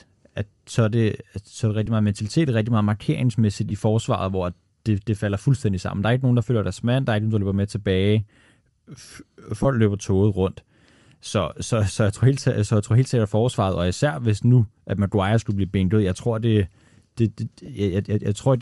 at så, er det, så er det rigtig meget mentalitet, rigtig meget markeringsmæssigt i forsvaret, hvor det, det falder fuldstændig sammen. Der er ikke nogen, der følger deres mand, der er ikke nogen, der løber med tilbage. Folk løber toget rundt. Så, så, så, jeg tror helt, så jeg tror helt sikkert, at forsvaret, og især hvis nu, at Maguire skulle blive bænket ud, jeg tror, det, det, det jeg, jeg, jeg, tror ikke,